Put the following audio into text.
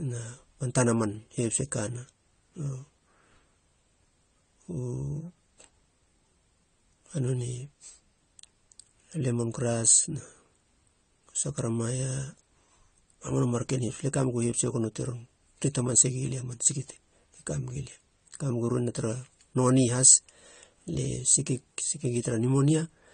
na man tana man hebs e kana no u hanonei, lemon gras na sakramaia mamanu marken hebs. Lie kamegu hebs e gono te ron tret hamanase gilia man siki te kamegu lia kamegu roena tara noni has, lie siki siki gia tara nemonia